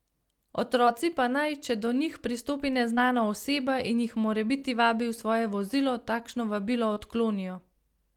Otroci pa naj, če do njih pristopi neznana oseba in jih morebiti vabi v svoje vozilo, takšno vabilo odklonijo.